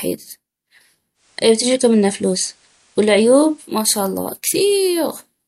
اي وتجيك منا فلوس والعيوب ما شاء الله كثيييغ